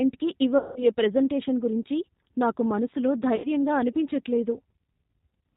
క్లయింట్కి ఇవ్వ ప్రెజెంటేషన్ గురించి నాకు మనసులో ధైర్యంగా అనిపించట్లేదు .